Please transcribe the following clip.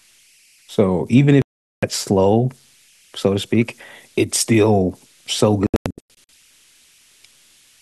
So even if that slow, so to speak, it's still so good.